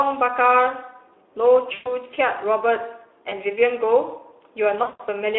Bakar Loh Choo Kiat Robert and Vivien Goh you are familiar